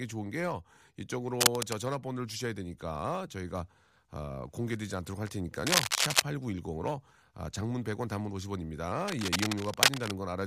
게 좋은 게요. 이쪽으로 저 전화번호를 주셔야 되니까 저희가 아, 공개되지 않도록 할 테니까요. 샵8910으로 아, 장문 100원, 단문 50원입니다. 예, 이용료가 빠진다는 건